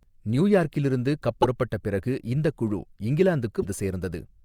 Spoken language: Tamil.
நியூயார்க்கிலிருந்து கப்பல் புறப்பட்ட பிறகு இந்தக் குழு இங்கிலாந்துக்கு வந்து சேர்ந்தது.